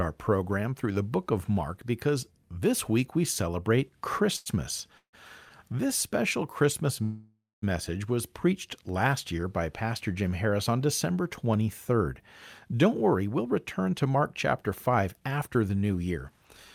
our program through the book of Mark because this week we celebrate Christmas. This special Christmas message was preached last year by Pastor Jim Harris on December 23rd. Don't worry, we'll return to Mark chapter 5 after the new year.